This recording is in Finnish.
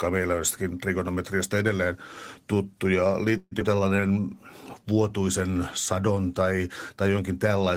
meillä on jostakin trigonometriasta edelleen tuttuja. Liittyykö tällainen vuotuisen sadon tai, tai jonkin tällaisen